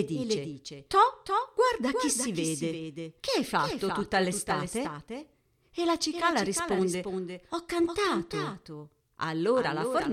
e le dice: To, guarda chi si vede. Che hai fatto tutta l'estate? E la cicala risponde: Ho cantato. Allora